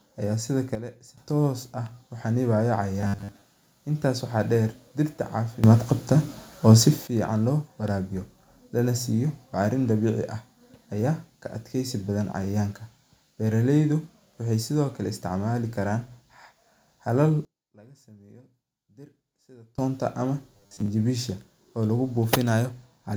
aya sitha kale si tos ah u canibaya cayayanka, intas waxaa deer dirta cafimaadka qabto oo si fican lo warabiyo lanasiyo carin dabici ah aya ka adkeysi badan cayayanka, beera leydu waxee sithokale isticmali karan laga sameyo dir sitha tonta oo lagu bufinayo